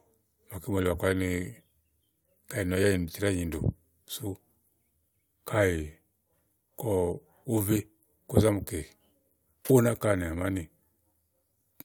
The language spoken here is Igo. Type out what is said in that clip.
kàyi ùni sù kàyi kò vé kò zà mi ké òwo kàyi nàmànì.